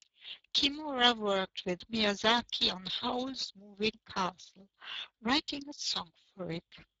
Kimura worked with Miyazaki on "Howl's Moving Castle", writing a song for it.